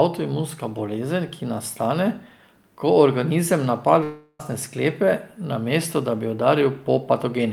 avtoimunska bolezen, ki nastane, ko organizem napade lastne sklepe, namesto da bi udaril po patogenih.